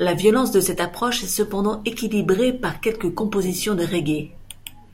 La violence de cette approche est cependant équilibrée par quelques compositions de reggae.